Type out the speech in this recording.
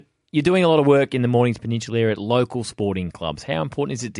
you're doing a lot of work in the Mornington Peninsula area at local sporting clubs. How important is it to